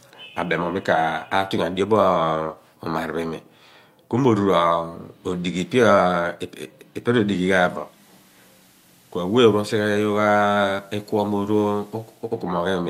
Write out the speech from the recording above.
mo mi ka aaluughian dio pho umar bo iimi ku mo ooru ro dighi ipe rodighi ghan bo ku awe osighe yogh ikuom oru okuomogh iimi